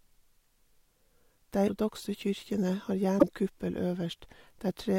Dei ortodokse kyrkjene har gjerne ein kuppel øverst, der